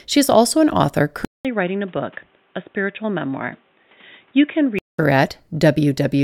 She is also an author currently writing a book, a spiritual memoir. You can reach her at